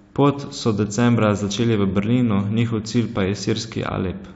Pot so decembra začeli v Berlinu, njihov cilj pa je sirski Alep.